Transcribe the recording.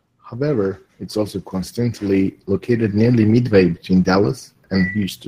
However, it is also coincidentally located nearly midway between Dallas and Houston.